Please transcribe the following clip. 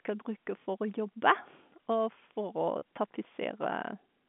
skal bruke for å jobbe og for å tapetsere